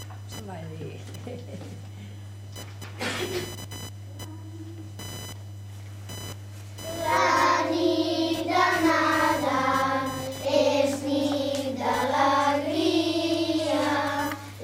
Molt bé.